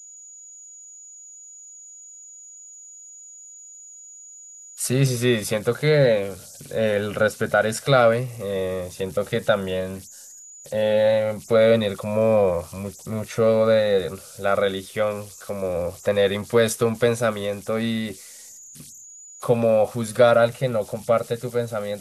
Sí, sí, sí, siento que el respetar es clave, eh, siento que también eh, puede venir como mu- mucho de la religión, como tener impuesto un pensamiento y como juzgar al que no comparte tu pensamiento,